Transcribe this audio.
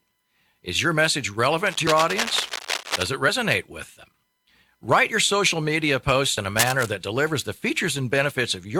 Is your message relevant to your audience? Does it resonate with them? Write your social media posts in a manner that delivers the features and benefits of your